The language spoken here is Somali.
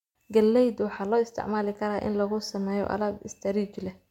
Galaydu waxaa loo isticmaali karaa in lagu sameeyo alaab istaarij leh .